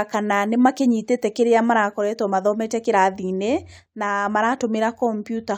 kana nĩmanyitĩte kĩrĩa marakoretwo mathomete kĩrathi-inĩ na maratũmĩra kompiuta